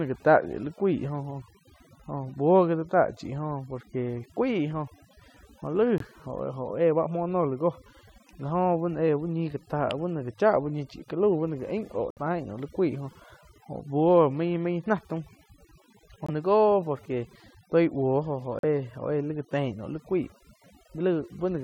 náh ga táh li cuaih jóh-joh buoh gi táh chí jó por que cuai oh, jóh laih oh éh báh muo noh la góh láh oh ba éh úh ñi gá tá ba no gá tá uh ñi chi ca lau báh no gá ain oh tain noh li cuaih jóh buoh main náh taum oh naig jo por que toih buoh jo-jo éh li ga tein naum li cuaih laih bá no